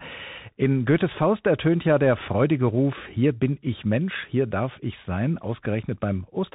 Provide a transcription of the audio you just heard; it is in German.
In Goethes Faust ertönt ja der freudige Ruf, hier bin ich Mensch, hier darf ich sein, ausgerechnet beim